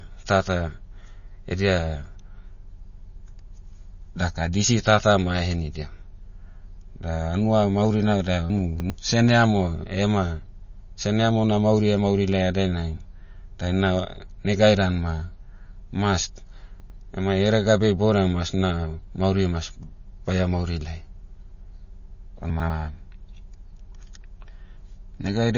tata, edia, daka disi tata ma ahenidiam. Da hanua maurina da nu, sene amo ema, sene amo na mauri emauri laia dainai, da ina negai dan ma, must, emai eregabe ibodai must na, mauri must, baia mauri lai. Bonama, nega haidia